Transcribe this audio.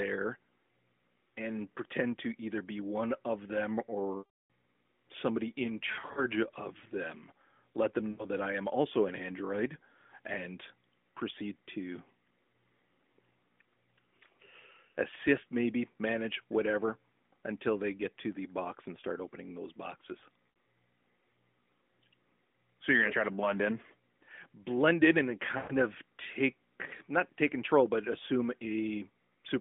there and pretend to either be one of them or somebody in charge of them. Let them that I am also an android and proceed to assist, maybe manage, whatever, until they get to the box and start opening those boxes. So you're going to try to blend in? Blend in and kind of take not take control, but assume a